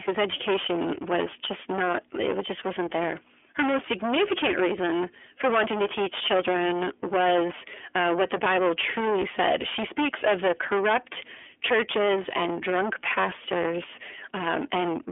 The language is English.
whose education was just not, it just wasn't there. Her most significant reason for wanting to teach children was uh, what the Bible truly said. She speaks of the corrupt churches and drunk pastors um, and